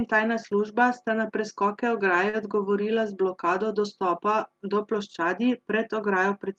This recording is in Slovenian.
in tajna služba sta na preskoke ograje odgovorila z blokado dostopa do ploščadi pred ograjo